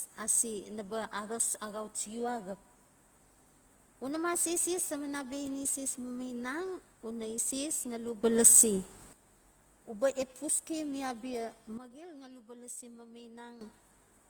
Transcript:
axap, una mas eses taman abia ineses mamainang una eses ngali uba lasi uba lasi uba eposke mi abia maxil ngali u ba lasi abia mamainang